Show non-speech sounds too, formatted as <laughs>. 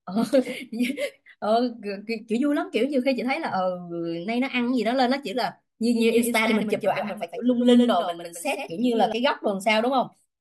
ờ, <laughs> ờ, kiểu, kiểu vui lắm kiểu nhiều khi chị thấy là ờ nay nó ăn cái gì đó lên nó chỉ là như như Insta đi mình chụp đồ ăn mình phải kiểu lung linh rồi mình mình xét kiểu như là cái góc rồi làm sao đúng không